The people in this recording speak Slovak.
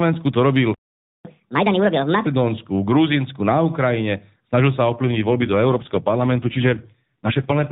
Slovensku, to robil Majdany urobil v Macedónsku, v Gruzínsku, na Ukrajine, snažil sa ovplyvniť voľby do Európskeho parlamentu, čiže naše plné